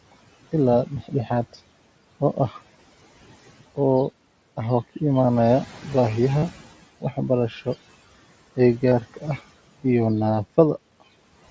ilaa dhexdhexaad ah oo ka imanaya baahiyaha waxbarasho ee gaarka ah iyo naafada (SEND).